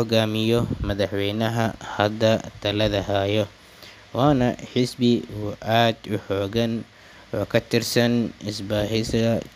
uhogamiyo madhax weynaha hada taladha hayo, waxana hisbi oo add uxogan oo katirsan isbaheysa